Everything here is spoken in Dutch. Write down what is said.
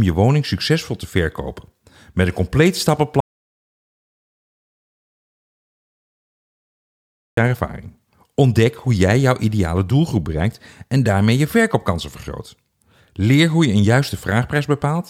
je woning succesvol te verkopen. Met een compleet stappenplan jaar ervaring. Ontdek hoe jij jouw ideale doelgroep bereikt en daarmee je verkoopkansen vergroot. Leer hoe je een juiste vraagprijs bepaalt,